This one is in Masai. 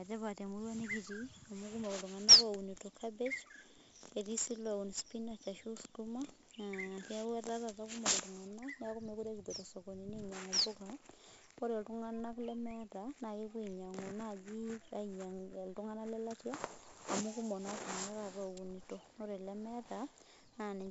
nenetipat temurua nikitii amu kumok iltung'anak ounito cabbage, etii si loun spinach ashu skuma, neku etaa taata kumok iltung'anak, neku mekure kipoito sokonini ainyang'u mpuka, ore iltung'anak lemeeta na kepuo ainyang'u naji ainyang'u iltung'anak lelatia, amu kumok naa iltung'anak taata ounito. Ore lemeeta, naa ninche